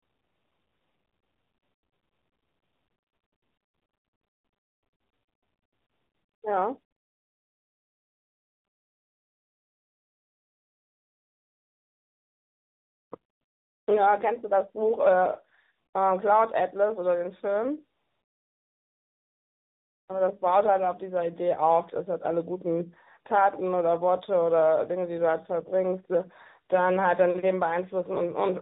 ja. Ja, kennst du das Buch äh, äh, Cloud Atlas oder den Film? Aber das baut halt auf dieser Idee auf, dass halt alle guten Taten oder Worte oder Dinge, die du halt vollbringst, äh, dann halt dein Leben beeinflussen und, und,